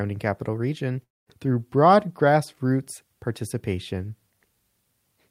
capital region through broad grassroots participation.